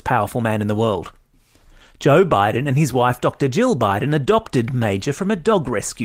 powerful man in the world. Joe Biden and his wife, Dr. Jill Biden, adopted Major from a dog rescue